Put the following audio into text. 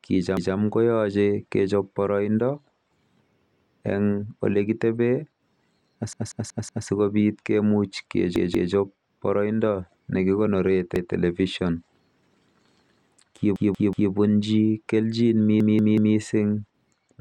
kijam koyojei kechob boroindo eng olekitebee asikobit kemuch kechop boroindo nekikonoree television. Kikobunji komonut mising